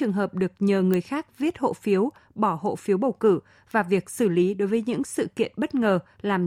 trường hợp được nhờ người khác viết hộ phiếu, bỏ hộ phiếu bầu cử và việc xử lý đối với những sự kiện bất ngờ làm